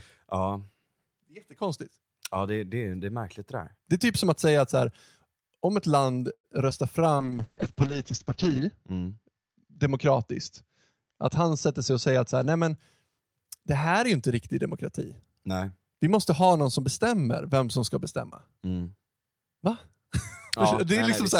Ja. jättekonstigt. Ja, det, det, det är märkligt det där. Det är typ som att säga att så här, om ett land röstar fram ett politiskt parti mm. demokratiskt, att han sätter sig och säger att så här, nej men det här är ju inte riktig demokrati. Nej. Vi måste ha någon som bestämmer vem som ska bestämma. Mm. Va? Ja, det är nej, liksom så